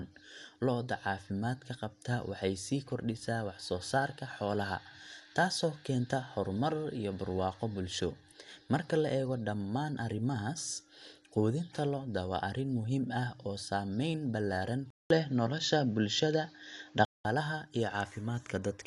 Lo’da caafimaadka qabta waxay sii kordhisaa wax-soosaarka xoolaha, taasoo keenta horumar iyo barwaaqo bulsho. Marka la eego dhammaan arrimahaas, quudinta lo’da waa arrin muhiim ah oo saameyn ballaaran ku leh nolosha bulshada, dhaqaalaha, iyo caafimaadka